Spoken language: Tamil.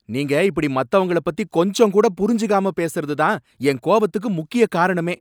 நீங்க இப்படி மத்தவங்கள பத்தி கொஞ்சம் கூட புரிஞ்சுக்காம பேசுறது தான் என் கோபத்துக்கு முக்கிய காரணமே!